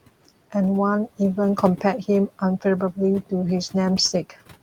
and one even compared him unfavourably to his namesake